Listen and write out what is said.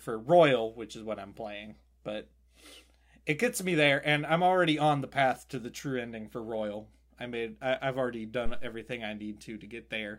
for Royal, which is what I'm playing, but it gets me there, and I'm already on the path to the true ending for Royal. I made I, have already done everything I need to to get there,